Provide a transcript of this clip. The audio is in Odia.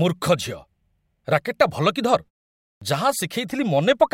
ମୂର୍ଖ ଝିଅ । ରାକେଟ୍‌ଟା ଭଲକି ଧର୍ । ଯାହା ଶିଖେଇଥିଲି ମନେପକା